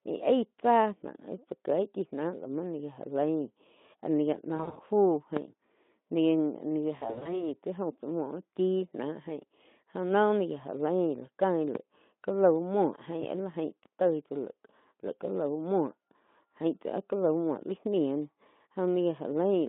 íh aí tsáh, tsá kieg chí ná la muo ni já lain áh ni gá noh fu gain ni gi já lain tsi jaum muo úh chí náh jain óh noh ni já lain la cain ká lauo muo jaín ni jain tsá toi tsá laig-laig cá lau muo ain tsá áh ka lau muo lai ni jo ni ja laín